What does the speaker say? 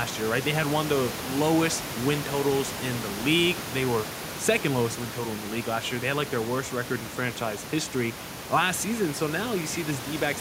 last year, right? They had one of the lowest win totals in the league. They were second lowest win total in the league last year. They had like their worst record in franchise history last season. So now you see this D backs